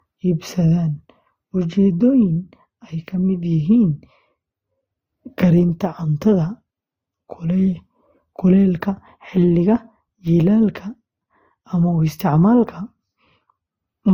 iibsadaan ujeeddooyin ay ka mid yihiin karinta cuntada, kuleylka xilliga jiilaalka, ama u isticmaalka